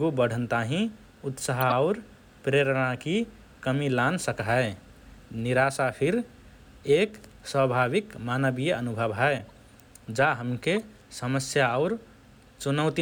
बढन ताहिँ उत्साह और प्रेरणाकि कमि लान सक्हए । निराशा फिर एक स्वाभाविक मानवीय अनुभव हए । जा हमके समस्या और चुनौतीन्